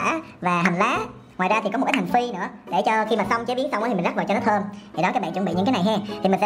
xả và hành lá ngoài ra thì có một ít hành phi nữa để cho khi mà xong chế biến xong thì mình rắc vào cho nó thơm thì đó các bạn chuẩn bị những cái này ha thì mình sẽ